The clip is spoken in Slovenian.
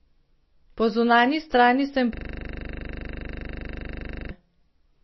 Po zunanji strani sem